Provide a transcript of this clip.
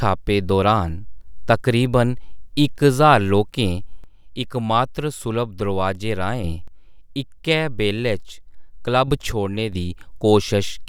छापे दौरान तकरीबन इक ज्हार लोकें इकमात्र सुलभ दरोआजे राहें इक्कै बेल्लै च क्लब छोड़ने दी कोशश